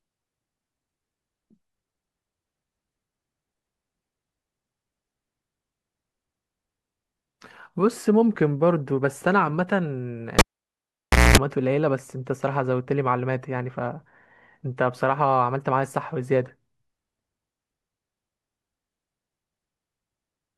بص ممكن برضو بس انا عامه معلومات قليله بس انت الصراحه زودت لي معلومات يعني فانت بصراحه عملت معايا الصح وزياده